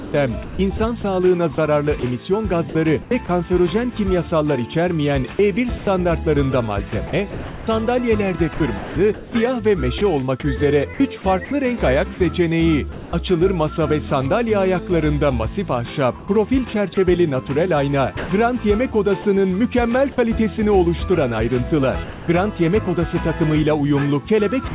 sistem, insan sağlığına zararlı emisyon gazları ve kanserojen kimyasallar içermeyen E1 standartlarında malzeme, sandalyelerde kırmızı, siyah ve meşe olmak üzere 3 farklı renk ayak seçeneği, açılır masa ve sandalye ayaklarında masif ahşap, profil çerçeveli natürel ayna, Grant Yemek Odası'nın mükemmel kalitesini oluşturan ayrıntılar. Grant Yemek Odası takımıyla uyumlu kelebek